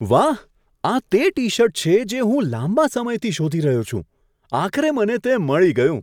વાહ! આ તે ટી શર્ટ છે જે હું લાંબા સમયથી શોધી રહ્યો છું. આખરે મને તે મળી ગયું.